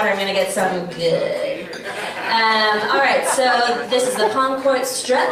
I'm going to get something good. Um, all right, so this is the palm court strut,